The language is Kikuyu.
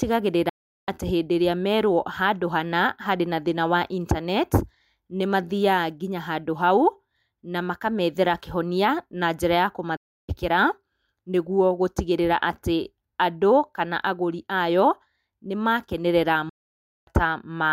matigagĩrĩra atĩ hĩndĩ ĩrĩa merwo handũ hana harĩ na thĩna wa internet, nĩmathiaga nginya handũ hau na makamethera kĩhonia na njĩra ya kũmathondekera nĩguo gũtigĩrĩra atĩ andũ kana agũri ayo nĩ makenerera motungata